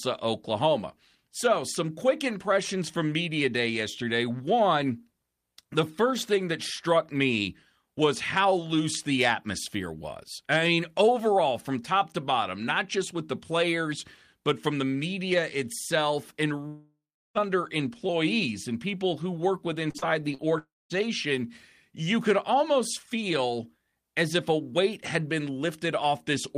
Oklahoma. So, some quick impressions from Media Day yesterday. One, the first thing that struck me was how loose the atmosphere was. I mean, overall, from top to bottom, not just with the players, but from the media itself and Thunder employees and people who work with inside the organization, you could almost feel as if a weight had been lifted off this